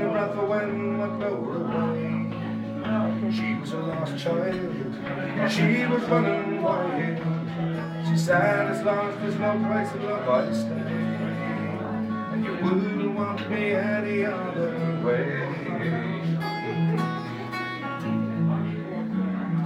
a breath of wind that blow She was a lost child, she was running wild. She said, as long as there's no price of love, i would stay. And you wouldn't want me any other way.